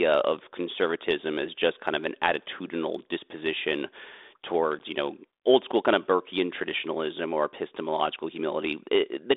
of conservatism is just kind of an attitudinal disposition towards you know old school kind of Burkean traditionalism or epistemological humility. It, the